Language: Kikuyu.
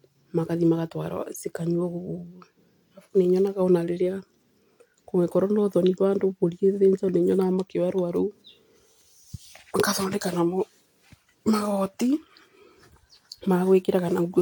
magathiĩ magatwara. Ona rĩrĩa kũngĩkorwo na ũthoni handũ, mbũri ĩthĩnjwo nĩnyonaga makĩoya rũũa rũu, magathondeka naruo magoti, Magwĩkĩa na nguo